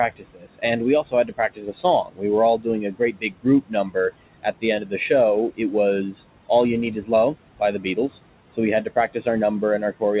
practice this. And we also had to practice a song. We were all doing a great big group number at the end of the show. It was All You Need Is Love by the Beatles. So we had to practice our number and our